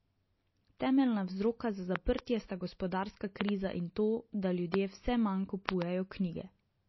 Temeljna vzroka za zaprtje sta gospodarska kriza in to, da ljudje vse manj kupujejo knjige.